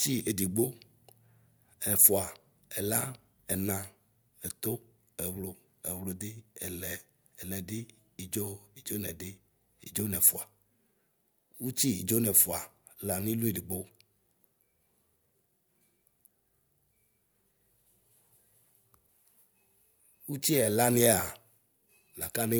edigbo, ɛfua ɛla, ɛna, ɛtʋ, ɛwlʋ, ɛwluɔ, ɛlɛ, ɛlɛdɔ idzo, idzonɛdɔ idzonɛfua. Utsi idzonɛfua la nilu edigbo utsi ɛlaniɛa lakanewle